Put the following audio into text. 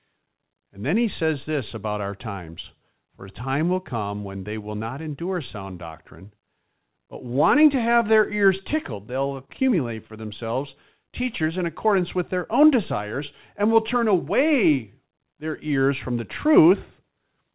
And then he says this about our times For a time will come when they will not endure sound doctrine, but wanting to have their ears tickled, they'll accumulate for themselves teachers in accordance with their own desires and will turn away their ears from the truth